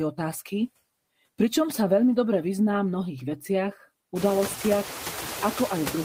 otázky, pričom sa veľmi dobre vyzná v mnohých veciach, udalostiach, ako aj v